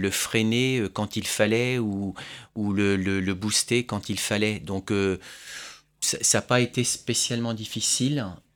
freiner euh, quand il fallait ou, ou le, booster quand il fallait. Donc euh, ça n'a pas été spécialement difficile.